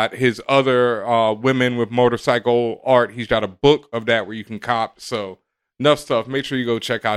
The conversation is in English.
his other uh, women with motorcycle art. He's got a book of that where you can cop. So enough stuff. Make sure you go check out